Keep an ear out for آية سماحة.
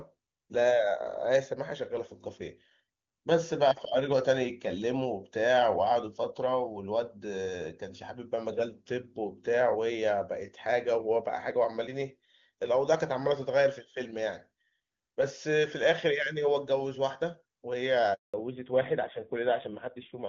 لا آية سماحة شغالة في الكافيه بس بقى فرجعوا تاني يتكلموا وبتاع وقعدوا فترة والواد آه، كانش حابب بقى مجال الطب وبتاع وهي بقت حاجة وهو بقى حاجة وعمالين ايه الأوضاع كانت عمالة تتغير في الفيلم يعني بس آه، في الآخر يعني هو اتجوز واحدة وهي اتجوزت واحد عشان كل ده عشان محدش فيهم